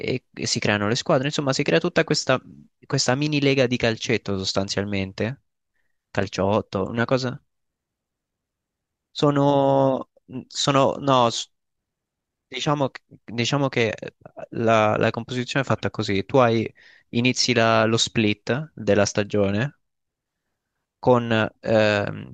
e si creano le squadre. Insomma, si crea tutta questa, questa mini lega di calcetto sostanzialmente, calciotto, una cosa. Sono, sono no, s- diciamo, che- diciamo che la, la composizione è fatta così. Tu hai, inizi la- lo split della stagione con, ehm,